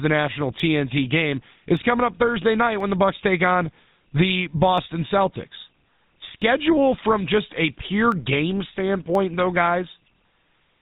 the national TNT game is coming up Thursday night when the Bucks take on the Boston Celtics. Schedule from just a pure game standpoint, though, guys,